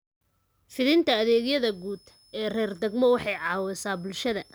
Fidinta adeegyada guud ee heer degmo waxay caawisaa bulshada.